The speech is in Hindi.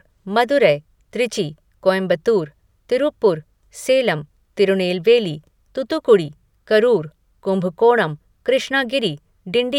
मदुरै, त्रिची, कोयम्बटूर, तिरुप्पुर, सेलम, तिरुनेलवेली, तूतुकुड़ी, करूर, कुंभकोणम, कृष्णागिरी,